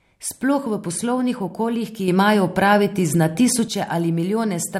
Sploh v poslovnih okoljih, ki imajo opraviti z na tisoče ali milijone